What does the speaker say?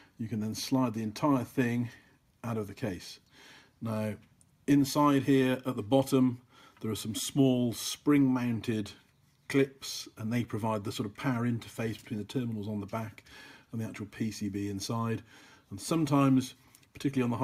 you can then slide the entire thing out of the case. Now, inside here at the bottom, there are some small spring-mounted clips and they provide the sort of power interface between the terminals on the back and the actual PCB inside. And sometimes, particularly on the